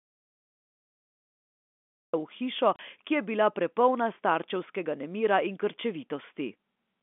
v hišo, ki je bila prepolna starčevskega nemira in krčevitosti.